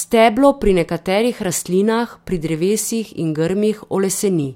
Steblo pri nekaterih rastlinah, pri drevesih in grmih, oleseni.